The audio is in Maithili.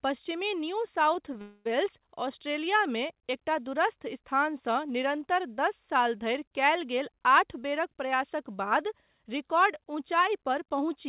पश्चिमी न्यू साउथ वेल्स, ऑस्ट्रेलियामे एकटा दूरस्थ स्थानसँ निरन्तर दस साल धरि कयल गेल आठ बेरक प्रयासक बाद, रिकॉर्ड ऊञ्चाई पर पहुँचि